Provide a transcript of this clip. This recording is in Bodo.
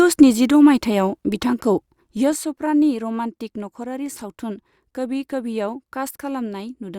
स्निजिद' मायथाइयाव बिथांखौ यश चपड़ानि रमान्टिक नख'रारि सावथुन कभी कभीयाव कास्ट खालामनाय